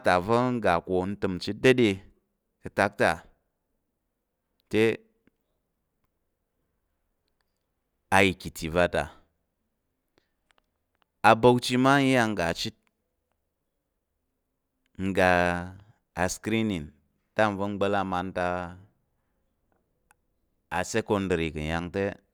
atak va̱ n ga ko ntəm chit dade ka̱ atak te aekiti va ta, abauchi mma n iya n ga chit n ga- a ascreening atime va̱ ngba̱l amanta á asecondary ka̱ nyang te